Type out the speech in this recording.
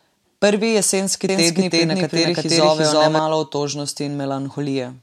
Prvi jesenski tedni pri nekaterih izzovejo nemalo otožnosti in melanholije.